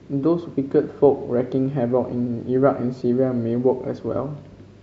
those wicked folk wreaking havoc in Iraq and Syria may work as well